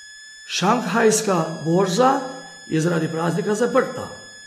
Šanghajska borza je zaradi praznika zaprta.